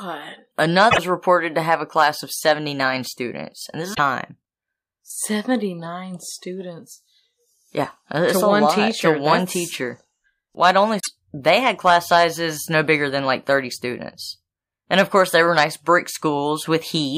God. Another was reported to have a class of 79 students, and this time. 79 students. Yeah, uh, it's to one lot. teacher. To one teacher. White only they had class sizes no bigger than like thirty students, and of course they were nice brick schools with heat